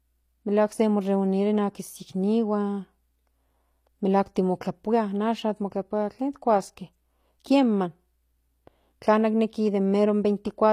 melahuak mo reunirua nikan iiknihuan melahuak timotlapuia ashan motlapuia tlen kuaske kinme tlan neki de mero 24